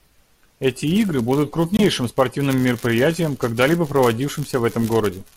Эти игры будут крупнейшим спортивным мероприятием, когда-либо проводившимся в этом городе.